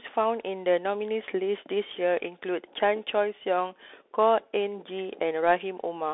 found in the nominees' list this year include Chan Choy Siong Khor Ean Ghee and Rahim Omar